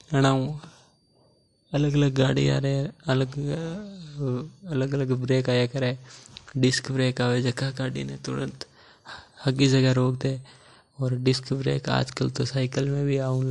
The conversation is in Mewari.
घर्षण करने